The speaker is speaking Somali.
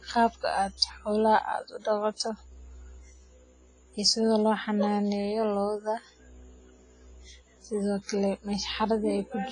qab ka aad xolaha aad u daqato iyo sithi lo xananeyo lodha, sithokale mesha xerada ee